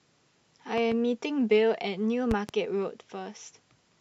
I Am meeting Bill At New Market Road First